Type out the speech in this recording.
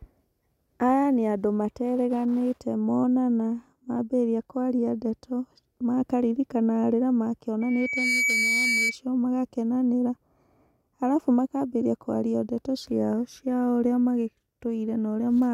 Aya nĩ andũ materĩganĩte monana mambĩrĩria kwaria ndeto, makaririkana rĩrĩa makĩonanĩte mĩthenya ya mũico magakenanĩra, arabu makambĩrĩria kwaria ndeto ciao cia ũrĩa magĩtũire no ũrĩa